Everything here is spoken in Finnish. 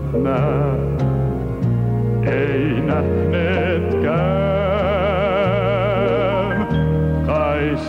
nää ei nähneetkään, kai